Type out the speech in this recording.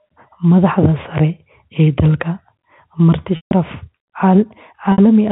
madaxda sare ee dalka, marti sharaf caalami